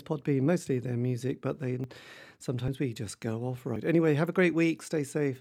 Podbean. Mostly their music, but then sometimes we just go off road. Anyway, have a great week. Stay safe